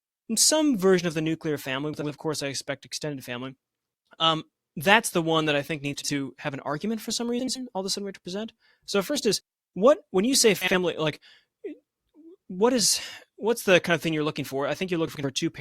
some version of the nuclear family, with of course I expect extended family. Um, that's the one that I think needs to have an argument for some reason. All of a sudden, we have to present. So first is what when you say family, like what is what's the kind of thing you're looking for? I think you're looking for a two